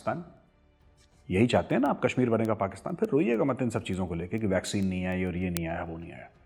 पाकिस्तान यही चाहते हैं ना आप कश्मीर बनेगा पाकिस्तान फिर रोइएगा मत इन सब चीज़ों को लेकर कि वैक्सीन नहीं आई और ये नहीं आया वो नहीं आया